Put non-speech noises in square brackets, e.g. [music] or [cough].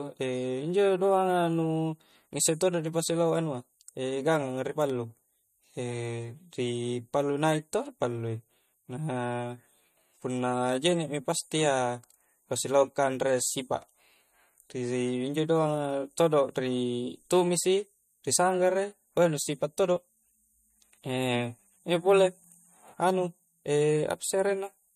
[hesitation] injo doang a nu ngissek todo ripasilauk anua, [hesitation] gangang a ri pallu, [hesitation] ripallu i naik to, ri pallu i na punna jene' mi pasti iya dipasilauk kanre iya assipa ri injo doanga todo' ri tumisi, risanggarai beuh nu sipa' todo [hesitation] injo pole anu [hesitation] apasse arenna